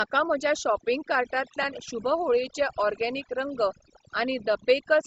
म्हाका म्हज्या शॉपिंग कार्टांतल्यान शुभ होळयेचे ओर्गेनिक रंग आनी द बेकर्स